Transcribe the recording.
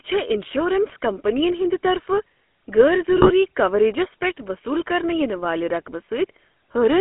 چھےٚ انشورنس کمپنین ہنٛد طرفہٕ غٲر ضروٗری کوریجس پٮ۪ٹھ وصوٗل کرنہٕ ینہٕ والہ رقمہٕ سۭتۍ حٲرٲنی